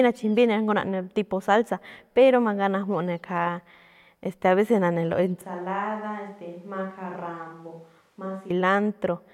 na̱chi̱jmbíi ne̱ rá, jngó naꞌne tipo salsa. Pero mangaa najmuꞌ ne̱ khaa, a veces na̱ne̱lo̱ꞌ ensalada, ste̱e̱, jma̱á khaa ra̱mbo̱, jma̱á cilantro,